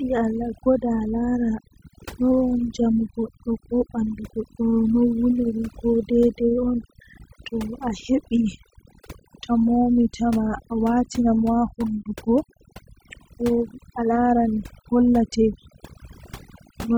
nyalande midon yaaba nde temmere soo haa asaweere to hawri fuu